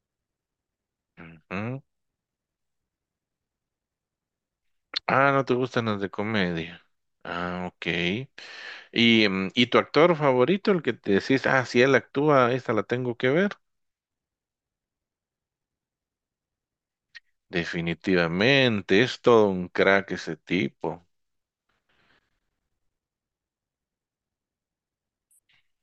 Ujú. Ah, no te gustan las de comedia. Ah, ok. Y, mm, y tu actor favorito, el que te decís, ah, si él actúa, esta la tengo que ver. Definitivamente, es todo un crack ese tipo.